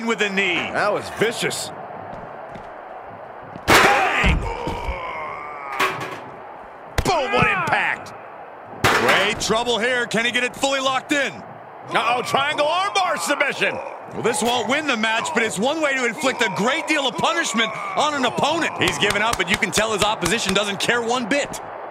with the knee. That was vicious. Bang! Boom, what impact. Great trouble here. Can he get it fully locked in? Uh-oh, triangle armbar submission. Well, this won't win the match, but it's one way to inflict a great deal of punishment on an opponent. He's given up, but you can tell his opposition doesn't care one bit.